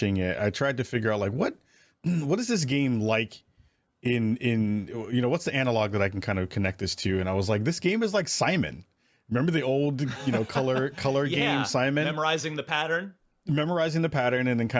it i tried to figure out like what what is this game like in in you know what's the analog that i can kind of connect this to and i was like this game is like simon Remember the old, you know, color color yeah. game, Simon? Memorizing the pattern memorizing the pattern and then kind